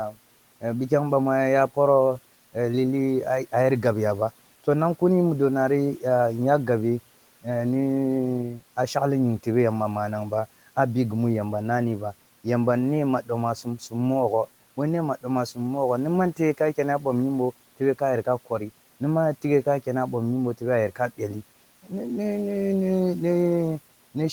e bikyang bamu a aya poro e e lili e ayer gab y aba tnang kuni mudo nari aa nga gabee e ni a shagli ying tebe yamba manang ba a bi gimu yamba nani bay amba ne ma domasum mogho ni man to ka kyene mom yinbo tebe ka yer ka yer ka kwori, ni man ya highe ka kene bom yimbo tebe a yer ka kwori, ni man ya tighe ko kana bom yimbo tebe a yer ka beli, ni-ni-ni-ni ni